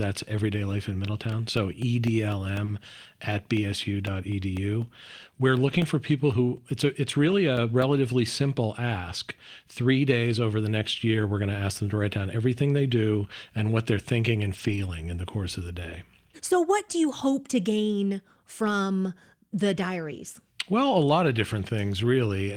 That's everyday life in Middletown. So edlm at bsu.edu. We're looking for people who it's a, it's really a relatively simple ask. Three days over the next year, we're going to ask them to write down everything they do and what they're thinking and feeling in the course of the day. So, what do you hope to gain from the diaries? Well, a lot of different things, really,